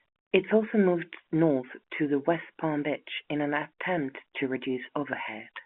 It also moved north to West Palm Beach in an attempt to reduce overhead.